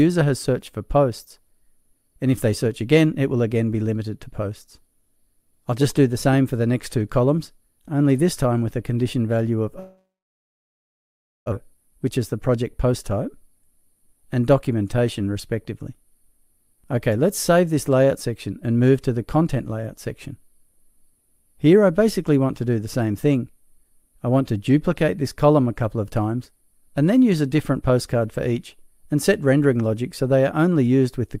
user has searched for posts. And if they search again, it will again be limited to posts. I'll just do the same for the next two columns, only this time with a condition value of which is the project post type, and documentation respectively. Okay, let's save this layout section and move to the content layout section. Here I basically want to do the same thing. I want to duplicate this column a couple of times, and then use a different postcard for each, and set rendering logic so they are only used with the